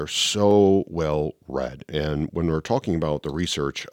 are so well read. And when we are talking about the research of